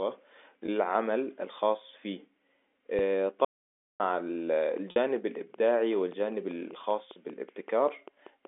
للعمل الخاص فيه. طبعاً مع الجانب الإبداعي والجانب الخاص بالإبتكار.